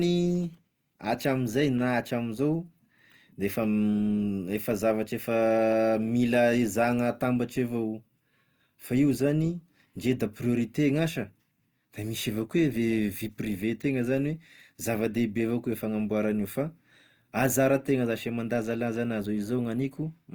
zany, hatramin'izay na hatramin'izao de efa efa zavatra efa mila ezahagna atambatry avao, fa io zany ndre da priorite gn'asa da misy avao koa e vie- vie privén-tena zany hoe zavadehibe avao koa e fanamboaragna agn'io fa anzaratena zash e mandanzalanza an'azy hoe zao gn'aniko